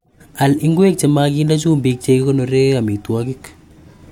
Al ngweek chemaginde chumbiik chegikonoree amitwogik.